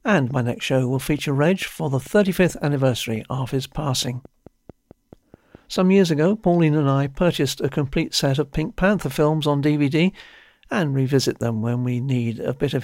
And my next show will feature Reg for the 35th anniversary of his passing. Some years ago, Pauline and I purchased a complete set of Pink Panther films on DVD and revisit them when we need a bit of